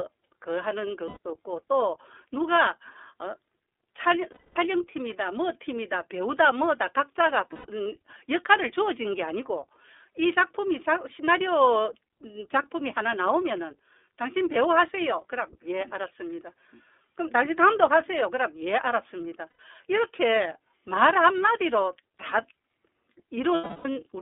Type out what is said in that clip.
그 하는 것도 없고 또 누가 어, 촬영, 촬영팀이다, 뭐 팀이다, 배우다, 뭐다, 각자가 부, 음, 역할을 주어진 게 아니고, 이 작품이, 자, 시나리오 음, 작품이 하나 나오면은, 당신 배우 하세요. 그럼, 예, 음. 알았습니다. 그럼 당신 감독 하세요. 그럼, 예, 알았습니다. 이렇게 말 한마디로 다 이루어지는 우리